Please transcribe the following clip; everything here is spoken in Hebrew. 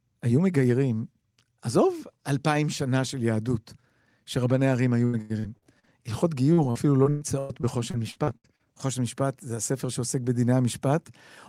היו מגיירים, עזוב אלפיים שנה של יהדות שרבני ערים היו מגיירים. הלכות גיור אפילו לא נמצאות בחושן משפט. חושת משפט זה הספר שעוסק בדיני המשפט,